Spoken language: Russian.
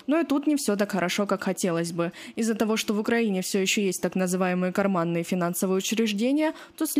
Но и тут не все так хорошо, как хотелось бы. Из-за того, что в Украине все еще есть так называемые карманные финансовые учреждения, то